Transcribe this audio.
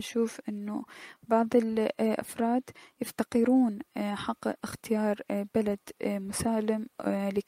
اشوف انو بعض الأفراد يفتقرون اي- حق الأختيار ببلد مسالم اي- لكي